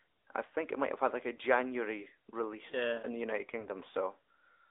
I think it might have had like a January release yeah. in the United Kingdom. So,